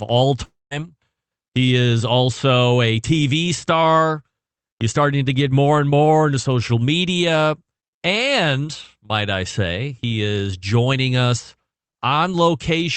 all time. He is also a TV star, you're starting to get more and more into social media. And, might I say, he is joining us on location